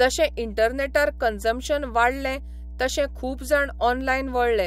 जशें इंटरनॅटार कन्ज्मशन वाडलें तशें खूब जाण ऑनलायन वळले